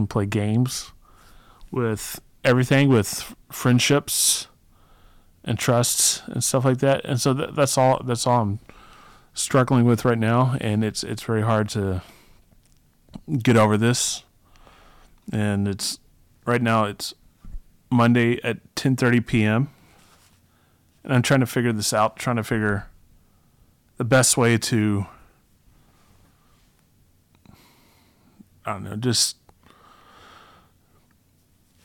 play games with everything with friendships and trusts and stuff like that. And so th- that's all that's all I'm struggling with right now, and it's it's very hard to get over this. And it's right now it's Monday at 10:30 p.m. and I'm trying to figure this out, trying to figure the best way to I don't know, just